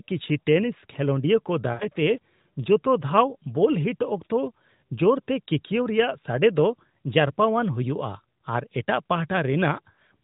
ᱠᱤᱪᱷᱤ ᱴᱮᱱᱤᱥ ᱠᱷᱮᱞᱳᱰᱤᱭᱟᱹ ᱠᱚ ᱫᱟᱨᱟᱭ ᱛᱮ ᱡᱚᱛᱚ ᱫᱷᱟᱣ ᱵᱚᱞ ᱦᱤᱴ ᱚᱠᱛᱚ ᱡᱚᱨᱛᱮ ᱠᱤᱠᱭᱟᱹᱣ ᱨᱮᱭᱟᱜ ᱥᱟᱰᱮ ᱫᱚ ᱡᱟᱨᱯᱟᱣᱟᱱ ᱦᱩᱭᱩᱜᱼᱟ ᱟᱨ ᱮᱴᱟᱜ ᱯᱟᱦᱴᱟ ᱨᱤᱱᱟᱜ